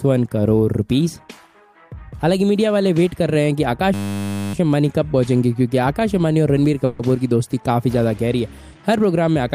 one crore rupees हालांकि media वाले wait कर रहे हैं कि आकाश अंबानी कब पहुंचेंगे क्योंकि आकाश अंबानी और रणबीर कपूर की दोस्ती काफ़ी ज़्यादा गहरी है हर प्रोग्राम में